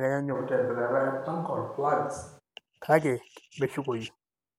kenyanyuk tempikata e punctal plugs, kake meshukoyu.